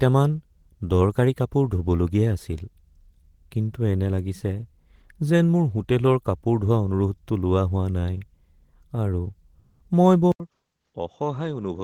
কেইটামান দৰকাৰী কাপোৰ ধুবলগীয়া আছিল, কিন্তু এনে লাগিছে যেন মোৰ হোটেলৰ কাপোৰ ধোৱা অনুৰোধটো লোৱা হোৱা নাই আৰু মই বৰ অসহায় অনুভৱ